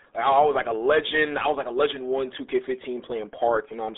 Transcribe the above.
Like I was like a legend. I was like a legend one 2K15 playing Park. You know what I'm